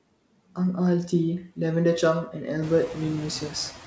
Ang Ah Tee Lavender Chang and Albert Winsemius